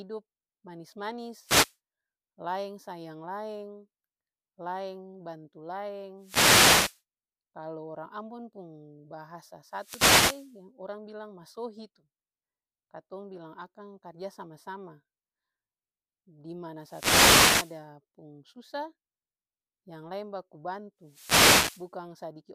hidup manis-manis, laeng sayang laeng, laeng bantu laeng. Lalu orang ambon pung bahasa satu tuh lai yang orang bilang masohi tuh, katong bilang akang karja sama-sama dimana satu orang ada pung susa yang laeng baku bantu. Bukang sadiki